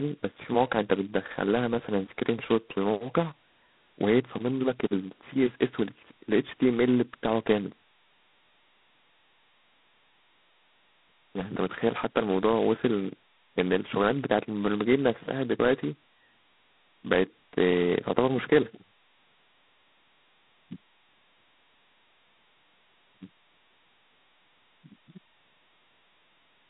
يعني بس في مواقع انت بتدخل لها مثلا سكرين شوت للموقع وهي تصمم لك ال CSS وال HTML بتاعه كامل يعني انت متخيل حتى الموضوع وصل ان الشغلانات بتاعت المبرمجين نفسها دلوقتي بقت آه، تعتبر مشكلة